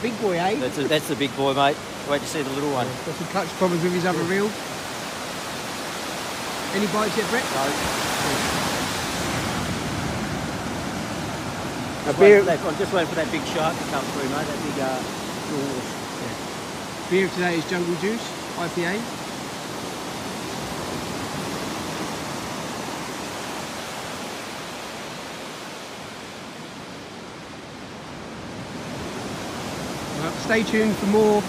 the big boy, eh? That's, a, that's the big boy, mate. Wait to see the little one. Got some clutch problems with his other yeah. reel. Any bites yet, Brett? No. Just beer. That, I'm just waiting for that big shark to come through, mate. That big uh, yeah. Beer of today is Jungle Juice IPA. Stay tuned for more